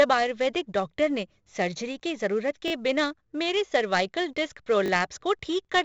जब आयुर्वेदिक डॉक्टर ने सर्जरी की ज़रूरत के बिना मेरे सर्वाइकल डिस्क प्रोलैप्स को ठीक कर